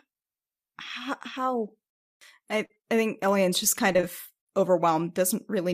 how? I I think Elian's just kind of overwhelmed, doesn't really